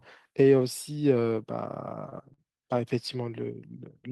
et aussi euh, bah, bah, effectivement le, le-